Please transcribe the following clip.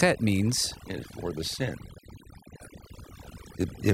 means for the sin. Yeah, it, it